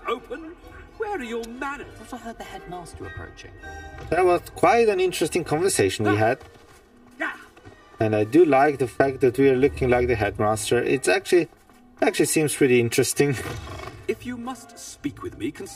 open? Where are your manners? I thought I heard the headmaster approaching. That was quite an interesting conversation ah. we had. And I do like the fact that we are looking like the headmaster. It's actually actually seems pretty interesting. If you must speak with me, consult